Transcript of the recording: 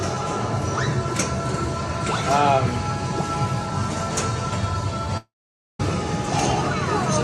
Um,